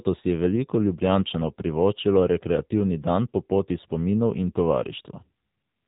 si je veliko Ljubljančanov privoščilo rekreativni dan po Poti spominov in tovarištva.